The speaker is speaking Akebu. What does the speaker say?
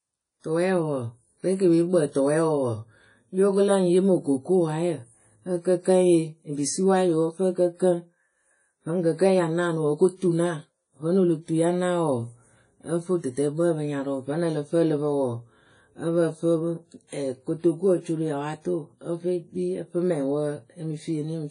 Tʊwɛɛwǝ wɔɔ pe ke pe yee kpǝǝtʊwɛɛwǝ wɔɔ yóo ko laŋ yee mɨ okookoowaayǝ ǝ kǝ́ kǝŋ yɨ ebisiwaayǝ oo ǝ fɨ ǝ kǝ kǝŋ vǝ́ŋ kǝ́ ya naanɨ wǝǝ o ko tunaa. Vǝ́nɨ o lo tu ya naawǝ wɔɔ,ǝ fɨ wɨtɨtɛɛkpǝ we ǝ pǝ nyarʊ vǝ́nɨ ǝ lǝ fɨ ǝ lǝ pǝ wɔɔ, ǝ́ǝ pǝ fɨ pɨ ɛɛ kotokuwǝ o co rɨ yawaatoo ǝ́ǝ fɨ e kpii ǝ́ǝ fɨ mɛŋwǝ e mɨ fieni e mɨ